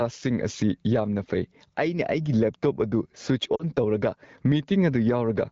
ꯀ꯭ꯂꯥꯁꯁꯤꯡ ꯑꯁꯤ ꯌꯥꯝꯅ ꯐꯩ꯫ ꯑꯩꯅ ꯑꯩꯒꯤ ꯂꯦꯞꯇꯣꯞ ꯑꯗꯨ ꯁ꯭ꯋꯤꯆ ꯑꯣꯟ ꯇꯧꯔꯒ, ꯃꯤꯇꯤꯡ ꯑꯗꯨ ꯌꯥꯎꯔꯒ